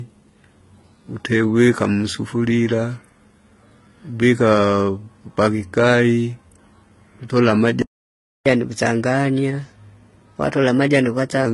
ute uwika musufurira, uvika pakikai, utola amajani usanganya, watola amajani